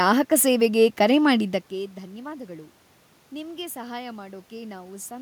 ಗ್ರಾಹಕ ಸೇವೆಗೆ ಕರೆ ಮಾಡಿದ್ದಕ್ಕೆ ಧನ್ಯವಾದಗಳು. ನಿಮ್ಗೆ ಸಹಾಯ ಮಾಡೋಕೆ ನಾವು